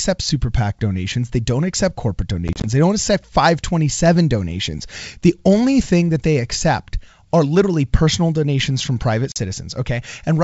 accept super PAC donations. They don't accept corporate donations. They don't accept 527 donations. The only thing that they accept are literally personal donations from private citizens, okay? And